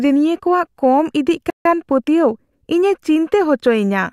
ᱠᱤᱨᱤᱧᱤᱭᱟᱹ ᱠᱚᱣᱟᱜ ᱠᱚᱢ ᱤᱫᱤᱜ ᱠᱟᱱ ᱯᱟᱹᱛᱭᱟᱹᱣ ᱤᱧᱮ ᱪᱤᱱᱛᱟᱹ ᱦᱚᱪᱚᱭᱤᱧᱟ ᱾